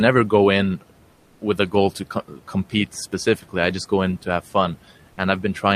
never go in with a goal to co- compete specifically. I just go in to have fun. And I've been trying